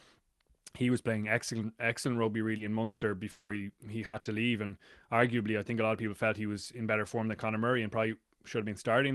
He was playing excellent, excellent rugby really in Munster before he, he had to leave, and arguably, I think a lot of people felt he was in better form than Conor Murray and probably should have been starting